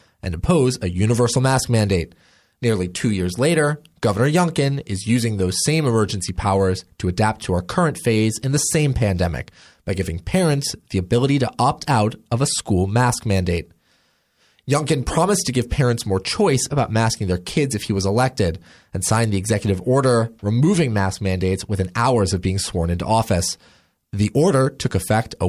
and impose a universal mask mandate. Nearly two years later, Governor Youngkin is using those same emergency powers to adapt to our current phase in the same pandemic by giving parents the ability to opt out of a school mask mandate. Youngkin promised to give parents more choice about masking their kids if he was elected and signed the executive order removing mask mandates within hours of being sworn into office. The order took effect a